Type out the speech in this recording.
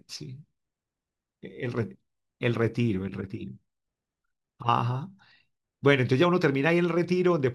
sí, el, re- el Retiro, el Retiro. Ajá. Bueno, entonces ya uno termina ahí en el Retiro, donde